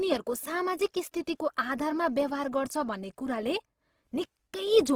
उनीहरूको सामाजिक स्थितिको आधारमा व्यवहार गर्छ भन्ने कुराले निक्कै